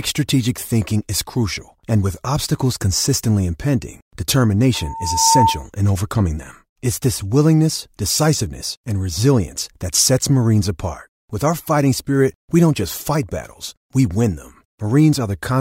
strategic thinking is crucial, and with obstacles consistently impending, determination is essential in overcoming them. It's this willingness, decisiveness, and resilience that sets Marines apart. With our fighting spirit, we don't just fight battles, we win them. Marines are the constant